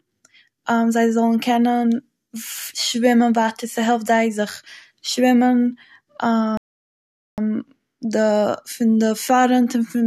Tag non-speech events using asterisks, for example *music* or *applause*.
*hesitation* זיי זאלן קענען פ- שווימען ווייטער, ס'העלפט זיי זיך, שווימען *hesitation* די *hesitation* פון דער פארנט און פון